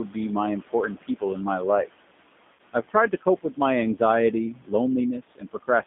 would be my important people in my life. I've tried to cope with my anxiety, loneliness, and